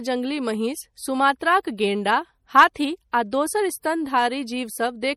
जङ्गली महिष , सुमात्राक गैंण्डा, हाथी आ दोसर स्तनधारी जीवसभ